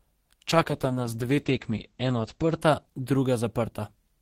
Čakata nas dve tekmi, ena odprta, druga zaprta.